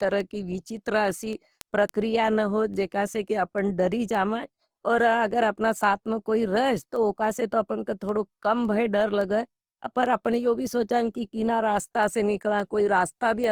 तरह की वीचीतरा असी प्रक्रिया न हो जेकासे। की अपना धरी जामाँ और अगर अपना साथ में कोई रह तो उकासे तो अपने का थोड़ो कम भय धर लगे। पर अपनी यो भी सोचाएं की कीना रास्ता से निकलां कोई रास्ता भी